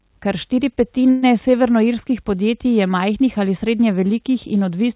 Kar štiri petine severnoirskih podjetij je majhnih ali srednje velikih in odvisnih